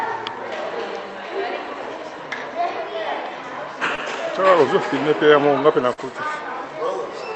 Çağırız, filmde peyam onunla penaklıdır.